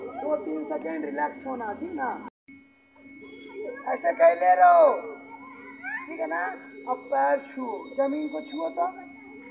दो तीन second relax होना ठीक ना ऐसे कहीं ले रहो ठीक है ना अब पैर छुओ जमीन को छुओ तो